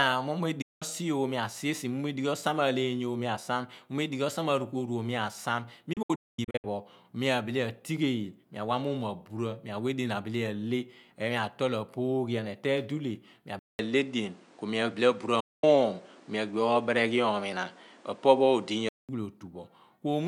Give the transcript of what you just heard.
mia mea dighi isi mia si, mo saam a̱ leeny yooh mia saam, mo sam arukuoroo mia sam miro dighi iphen pho mia behe atigheel. Mia wha muum aburah mia wah edean abilo alhe mia phooghian, eteeny duleh mia bule alhe edien kumia bile aburah muum, mia agbi obere ghi ominah opo pho odiiny adughuul otu pho. Omune